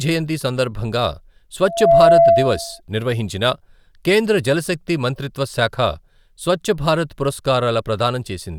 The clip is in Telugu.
జయంతి సందర్భంగా స్వచ్ఛభారత్ దివస్ నిర్వహించిన కేంద్ర జలశక్తి మంత్రిత్వ శాఖ స్వచ్చభారత్ పురస్కారాల ప్రదానం చేసింది.